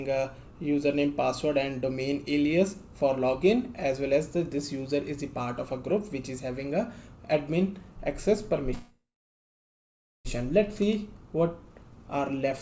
a username password and domain alias for login as well as the, this user is the part of a group which is having a admin access permission let's see what are left